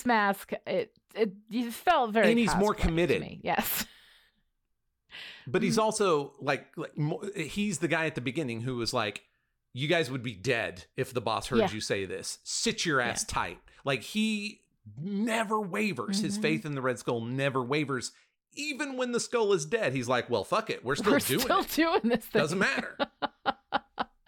mask. It it, it felt very. And he's more committed. Yes. But he's also like, like he's the guy at the beginning who was like, "You guys would be dead if the boss heard yeah. you say this. Sit your ass yeah. tight." Like he never wavers. Mm-hmm. His faith in the Red Skull never wavers even when the skull is dead, he's like, "Well, fuck it, we're still we're doing still it. doing this. Thing. Doesn't matter."